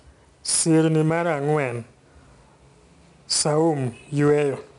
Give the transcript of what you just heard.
Sirni mar ang'wen: Sawm (Yueyo).